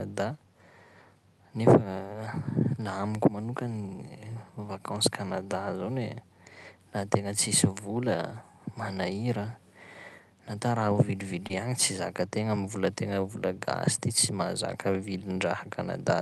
Canada nefa na amiko manokany vakansy Canada zao ne na tegna tsisy vola manahira, nata raha ho viliviliana tsy zakan-tegna amy volan-tegna vola gasy ty tsy mahazaka vilin-draha Canada